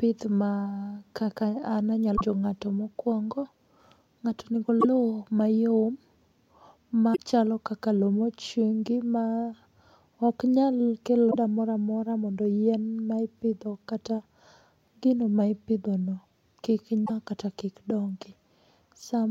pith ma kaka an anyalo puonjo ng'ato mokwongo. Ng'ato onego lowo mayom, machalo kaka lowo mochungi, ma oknyal kelo shida moro amora mondo yien ma ipidho kata gino ma ipidho no kik kata kik dongi. Sama